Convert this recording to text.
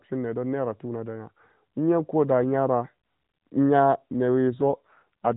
nedon naira tuna de nya nyen ko da nyara, nya neweso